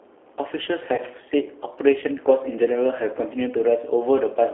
officials have said operational costs in general have continued to rise over the past